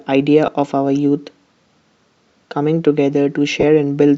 ideal of our youth coming together to share and build